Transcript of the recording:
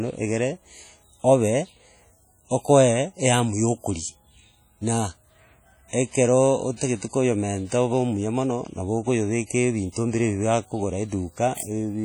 egere, obe okoe eyamu ya okoria na ekerooo otagete koyomenta obe omuya mono nabo okoyobeka ebinto bire ebi bakogora eduka ebi